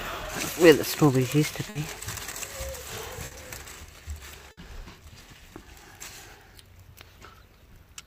where the strawberries used to be.